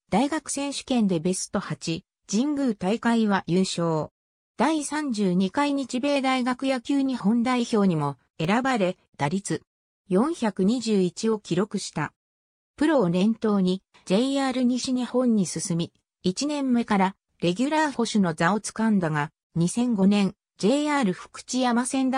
大学選手権でベスト8、神宮大会は優勝。第32回日米大学野球日本代表にも選ばれ、打率421を記録した。プロを念頭に JR 西日本に進み、1年目からレギュラー保守の座を掴んだが、2005年、JR 福知山線脱